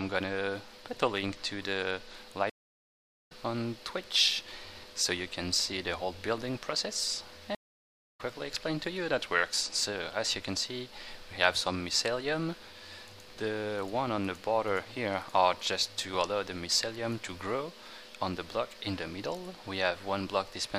gonna put a link to the live on Twitch, so you can see the whole building process. And quickly explain to you how that works. So as you can see, we have some mycelium, the one on the border here are just to allow the mycelium to grow on the block in the middle. We have one block